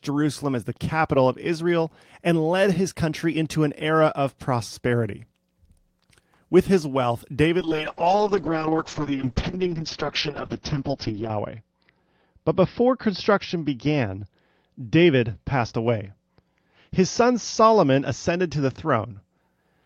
Jerusalem as the capital of Israel, and led his country into an era of prosperity. With his wealth, David laid all of the groundwork for the impending construction of the temple to Yahweh. But before construction began, David passed away. His son Solomon ascended to the throne.